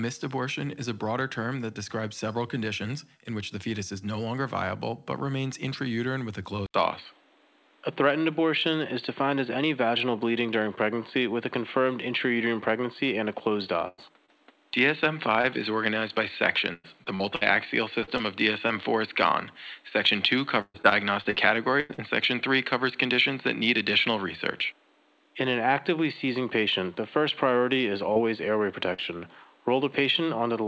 missed abortion is a broader term that describes several conditions in which the fetus is no longer viable but remains intrauterine with a closed os. A threatened abortion is defined as any vaginal bleeding during pregnancy with a confirmed intrauterine pregnancy and a closed os. DSM 5 is organized by sections. The multiaxial system of DSM 4 is gone. Section 2 covers diagnostic categories, and Section 3 covers conditions that need additional research. In an actively seizing patient, the first priority is always airway protection, Roll the patient onto the left